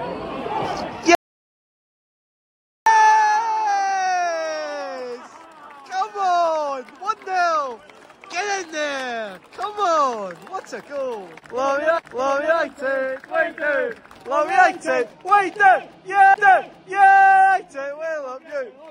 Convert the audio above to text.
Yes! Come on! 1 0. Get in there! Come on! What a goal! Love United! Wait there! Love United! Wait there! United! we love you!